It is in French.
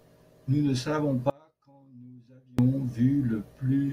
Nous ne savons pas avions vu le plus